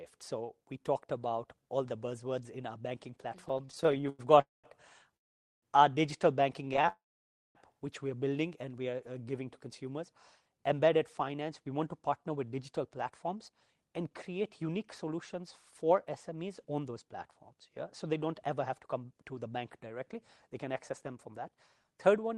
shift. So we talked about all the buzzwords in our banking platform. So you've got our digital banking app, which we are building and we are uh, giving to consumers, embedded finance. We want to partner with digital platforms and create unique solutions for SMEs on those platforms. Yeah? So they don't ever have to come to the bank directly. They can access them from that. Third one